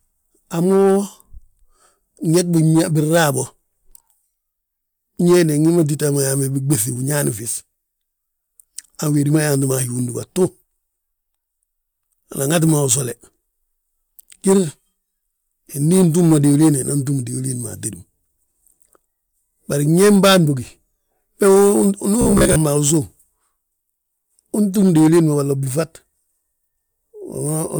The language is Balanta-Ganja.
ha mo gñég binraa bo, ñe de ingi ma yaa mo biɓéŧi uñaani fis. Han wédi ma yaanti ma a hi undúbatu, han aŋati mo usole. Jel ndi untúm mo diwliin, inan túm diwiliin ma atédi ma. Bari gñég bân bógi, bege ndu umeges ma usów, untúm diwiliin walla blúfat,